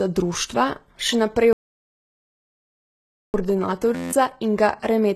društva še naprej koordinatorica Inga Remeta.